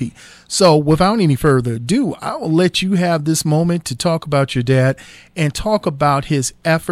So, without any further ado, I will let you have this moment to talk about your dad and talk about his efforts